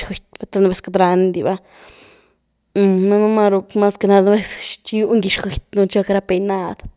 gëquy ba, te nu’ vez queity rándy ba, danëen máru, maz que nada, nu’ vez rýwny gytx-gëquy un, txi gac ra peinad,